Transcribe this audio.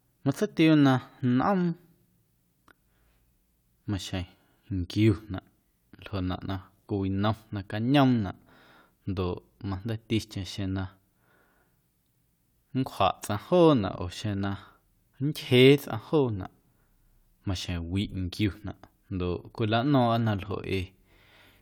Matseitiuu na nꞌoom maxjeⁿ nquiunaꞌ ljoꞌnaꞌ na cwiwinom nacañoomnaꞌ ndoꞌ majndeiiticheⁿ xeⁿ na nncwjaꞌ tsꞌaⁿ joonaꞌ oo xeⁿ na nntyjee tsꞌaⁿ joonaꞌ maxjeⁿ wiꞌ nquiunaꞌ ndoꞌ cwilaꞌno̱o̱ⁿꞌa na ljoꞌ ee